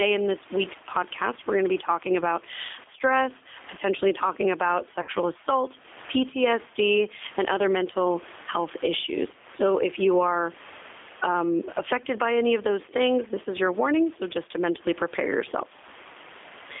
in this week's podcast, we're going to be talking about stress, potentially talking about sexual assault, PTSD, and other mental health issues. So if you are um, affected by any of those things, this is your warning. So just to mentally prepare yourself.